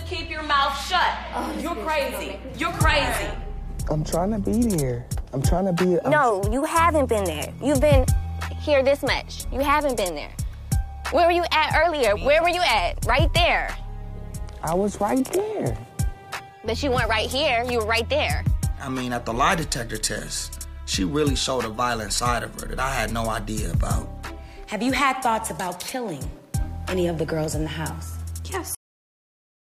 keep your mouth shut. Oh, You're crazy. You're crazy. I'm trying to be there. I'm trying to be. I'm no, you haven't been there. You've been here this much. You haven't been there. Where were you at earlier? Where were you at? Right there. I was right there. But you weren't right here. You were right there. I mean, at the lie detector test, she really showed a violent side of her that I had no idea about. Have you had thoughts about killing any of the girls in the house? Yes.